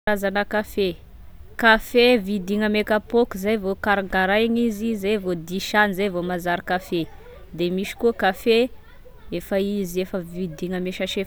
Karazana kafe: kafe vidiagna ame kapoaky zay vao karakaraigna izy, zay vao disagna, zay vao manzary kafe, dia misy koa kafe, efa izy efa vidiana ame sase